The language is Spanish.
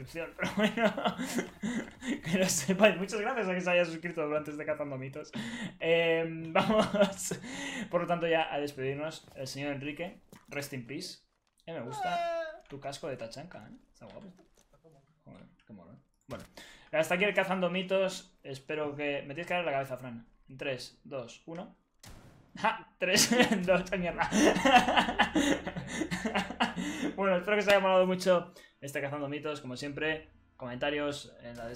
suscripción. Pero bueno, que lo sepáis. Muchas gracias a que se haya suscrito durante este Cazando Mitos. Em, vamos, por lo tanto, ya a despedirnos. El señor Enrique, rest in peace. Eh, me gusta tu casco de tachanca, ¿eh? Está guapo. Joder, qué mono. Bueno, hasta aquí el Cazando Mitos. Espero que... Me tienes que dar la cabeza, Fran. 3, 2, 1. ¡Ja! 3, 2, mierda. bueno, espero que os haya molado mucho este Cazando Mitos, como siempre. Comentarios en la